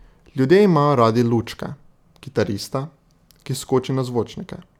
Ljudje imajo radi lučke, kitarista, ki skoči na zvočnike.